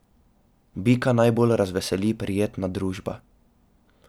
Bika najbolj razveseli prijetna družba.